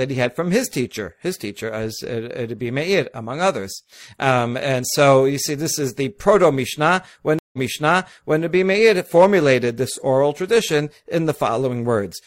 that he had from his teacher, his teacher as Rabbi Meir, among others. Um, and so you see, this is the proto Mishnah when Rabbi Meir formulated this oral tradition in the following words.